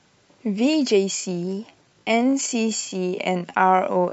V J C N C C and R O